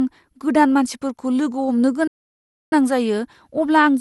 गोदान मानसिफोरखौ लोगो हमनो गोनां जायो, अब्ला आं